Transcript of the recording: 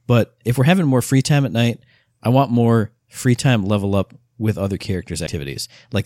but if we're having more free time at night, I want more free time level up with other characters' activities. Like